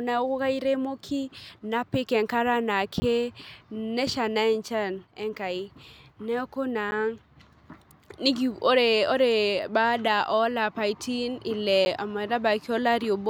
neaku kairemoki napik enkare anaake nesha naa enchan enkai neeku naa niki ore ore baada olapaitin ile ometabaiki olari obo